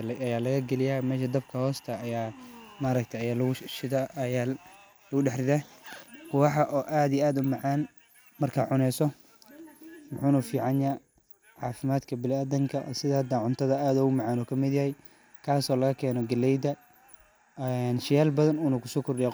laga galiya, dabka hosta ayaa maaragye lagu ridaa , sawulka oo aad u macan waxana u ficanyahay cafimadka biniadamka, cuntadana aad bu ugu macan yahay wuxuna ka mid yahay kaso laga kena galleyda . Sheyaal badan ayuna kuso kordiya